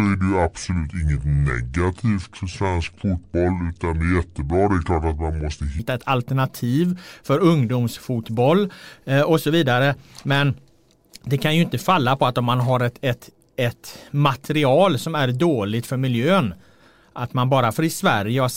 är det ju absolut inget negativt för svensk fotboll utan det är jättebra. Det är klart att man måste hitta ett alternativ för ungdomsfotboll eh, och så vidare. Men det kan ju inte falla på att om man har ett, ett, ett material som är dåligt för miljön att man bara för i Sverige har